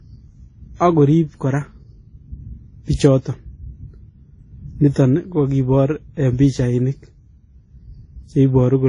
ak koriib kora bichoton, Niton kakiboor eng pichainik cheiboru